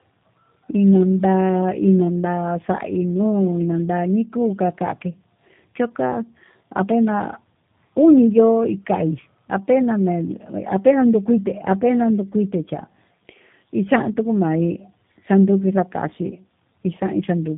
inlanda landa'a xaí nuu inanda nikuká akake yo'ó ka'á apena uni yo'ó ikaí apena me apena nuu kuité, apena no kuite cha'á ixanduu ma'í xanduke xakaxii ixain xanduki